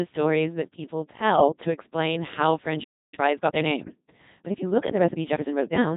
the stories that people tell to explain how French fries got their name. But if you look at the recipe Jefferson wrote down,